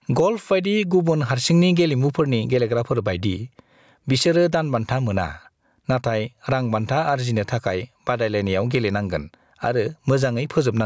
ग'ल्फ बायदि गुबुन हारसिंनि गेलेमुफोरनि गेलेग्राफोर बायदि, बिसोरो दानबान्था मोना, नाथाय रां बान्था आरजिनो थाखाय बादायलायनायाव गेलेनांगोन आरो मोजाङै फोजोबनांगोन।